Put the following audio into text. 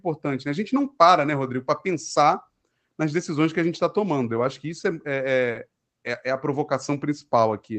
importantes. Né? A gente não para, né, Rodrigo, para pensar nas decisões que a gente está tomando. Eu acho que isso é, é, é, é, a provocação principal aqui,